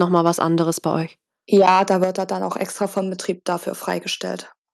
nochmal was anderes bei euch? Ja, da wird er dann auch extra vom Betrieb dafür freigestellt.